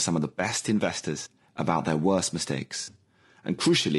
some of the best investors about their worst mistakes and, crucially,